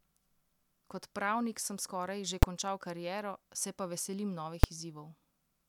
Kot pravnik sem skoraj že končal kariero, se pa veselim novih izzivov.